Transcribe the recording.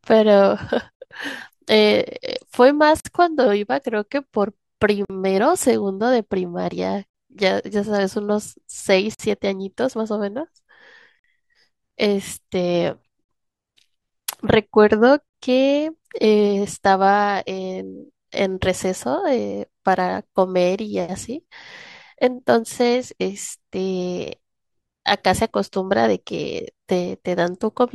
pero... Eh, eh, fue más cuando iba, creo que por primero o segundo de primaria, ya, ya sabes, unos seis, siete añitos más o menos. Este, recuerdo que eh, estaba en, en receso eh, para comer y así. Entonces, este, acá se acostumbra de que te, te dan tu